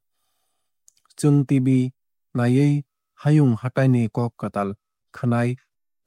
Chwng tv naiwui hayung hatai ni kok kwtal khwnai